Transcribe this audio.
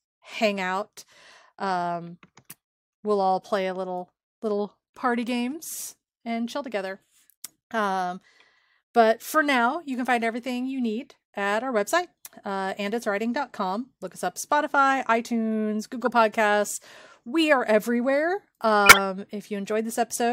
hang out. Um, we'll all play a little little party games and chill together. Um, but for now, you can find everything you need at our website uh, anditswriting.com. Look us up Spotify, iTunes, Google Podcasts. We are everywhere. Um, if you enjoyed this episode,